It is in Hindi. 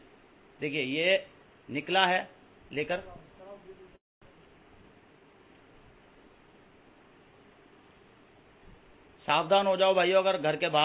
देखिए ये निकला है लेकर सावधान हो जाओ भाइयों अगर घर के बाहर